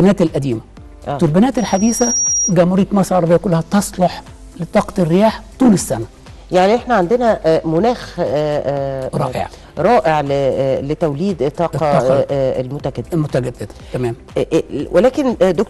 القديمه آه. التوربينات الحديثه جمهوريه مصر العربيه كلها تصلح لطاقه الرياح طول السنه يعني احنا عندنا آه، مناخ آه، آه، رائع رائع لتوليد طاقة المتجددة المتجددة تمام ولكن دكتور